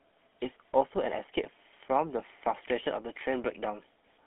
it's also an escape from the frustration of the train breakdowns